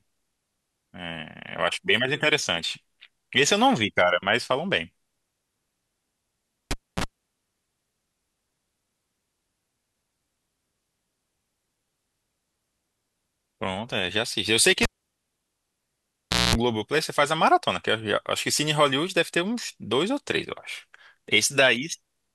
é, eu acho bem mais interessante. Esse eu não vi, cara, mas falam bem. Pronto, é, já assisto. Eu sei que Globoplay, você faz a maratona, que eu já- acho que Cine Hollywood deve ter uns dois ou três, eu acho. Esse daí.